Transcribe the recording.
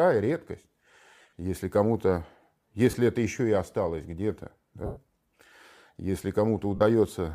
редкость, если кому-то, если это еще и осталось где-то, да? если кому-то удается